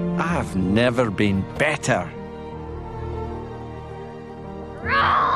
I've never been better.